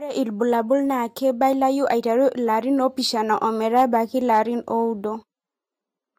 Ore ibulabul nakeibalayu aiteru larin opishana ometabaiki larin oudo.